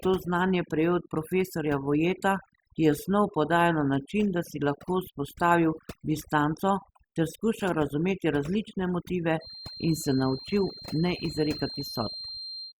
to znanje prejel od profesorja Vojeta, ki je snov podajal na način, da si lahko vzpostavil distanco ter skušal razumeti različne motive in se naučil ne izrekati sodb.